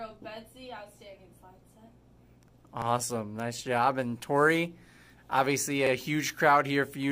girl Betsy, outstanding slide set. Awesome, nice job. And Tori, obviously a huge crowd here for you